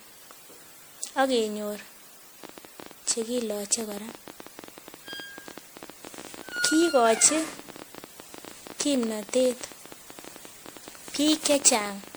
ak kenyor chekiloche kora. Kigochi kimnatet biik che chang